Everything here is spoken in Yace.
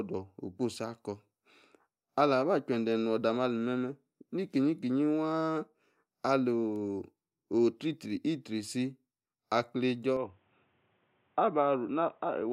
fudor akposi akor ala, aba, che-ze, odor, amem ali mem, nikiyi-keyi waa, alo-oti-tri, ori, isi acle-ejie or, aba ya